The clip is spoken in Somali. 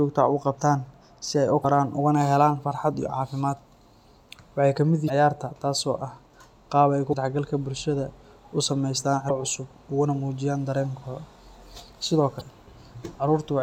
joogte u qabtaan si ey u koran ugana helan cafimad ,wexey kamid ciyarta taas oo eh qaab ey isdhaxgalka bulshada ku sameystaan cusub ugana mujiyaan dareenkoda. Sidokale caruurta